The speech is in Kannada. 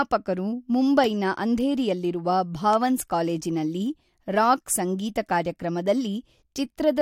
ನಿರ್ಮಾಪಕರು ಮುಂಬೈನ ಅಂಧೇರಿಯಲ್ಲಿರುವ ಭಾವನ್ಸ್ ಕಾಲೇಜಿನಲ್ಲಿ ರಾಕ್ ಸಂಗೀತ ಕಾರ್ಯಕ್ರಮದಲ್ಲಿ ಚಿತ್ರದ